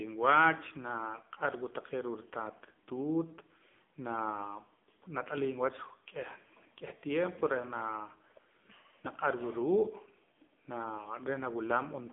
wach naq'ar wa taqee' ruu' ritaat rituut naa nat'aliim wach k'eh tiempo reh naa naq'arwa ruu' naa reh nawulam